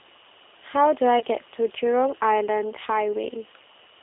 How Do I get to Jurong Island Highway